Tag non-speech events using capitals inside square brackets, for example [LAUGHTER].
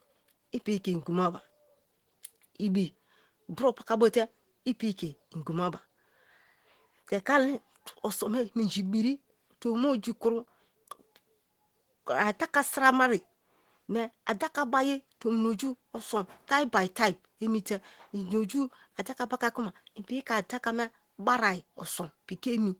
i piki ke inguma ba [NOISE] ibi bro pakabote i piki ke ingumaba [UNINTELLIGIBLE] oson me minji biri tomi ma oju kunu. adaka siramare me adaka baye oson type by type emite ina oju adaka paka kuma ike adaka me barai oson piki eni